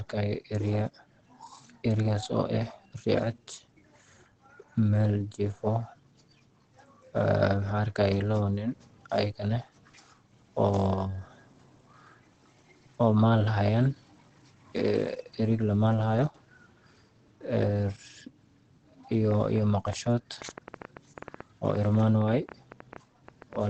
arkaya eriyaa eriyaxas oo eh, riya cad mel jifi, waxaan arkixaya lawa nin ayagana, oo malxayaan, ee erig lamalxayo, ee iyo maqashod oo ian wayee, wa